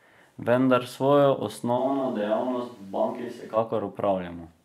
Vendar svojo osnovno dejavnost v banki vsekakor opravljamo.